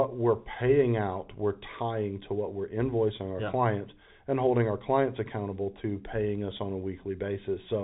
we're paying out we're tying to what we're invoicing our yeah. clients and holding our clients accountable to paying us on a weekly basis so